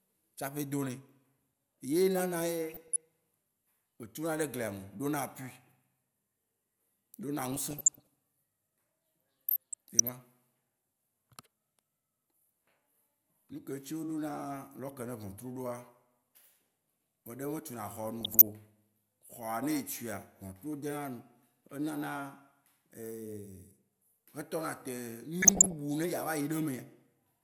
tsaƒe do nae. Ye nana ye be tuna ɖe glia me, ɖo na appui, ɖo na nusẽ. Yema. Nuke ŋutsi wó dona lɔke ne ʋɔtru ɖoa, ameɖe me tuna xɔ nuvo oo. Exɔa, ne etuia, ʋɔtru wó dena enu. E nana etɔ na te nu bubu yi ne dzava ayi ɖe emea.